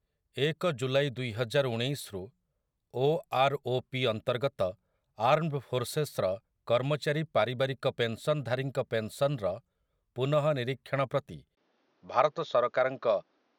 ଏକ ଜୁଲାଇ ଦୁଇହଜାର ଉଣେଇଶରୁ ଓ.ଆର୍.ଓ.ପି. ଅନ୍ତର୍ଗତ ଆର୍ମଡ୍ ଫୋର୍ସେସ୍‌ର କର୍ମଚାରୀ ପାରିବାରିକ ପେନ୍‌ସନ୍‌ଧାରୀଙ୍କ ପେନ୍‌ସନ୍‌ର ପୁନଃନିରୀକ୍ଷଣ ପ୍ରତି ଭାରତ ସରକାରଙ୍କ